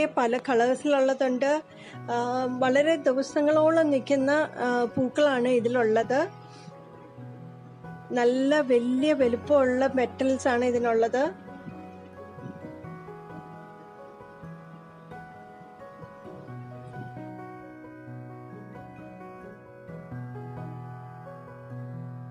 പല കളേഴ്സിലുള്ളതുണ്ട് വളരെ ദിവസങ്ങളോളം നിൽക്കുന്ന പൂക്കളാണ് ഇതിലുള്ളത് നല്ല വലിയ വലുപ്പമുള്ള മെറ്റൽസ് ആണ് ഇതിനുള്ളത്